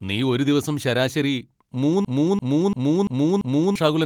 നീ ഒരു ദിവസം ശരാശരി മൂന്ന് രോഷാകുലനാവുന്നു.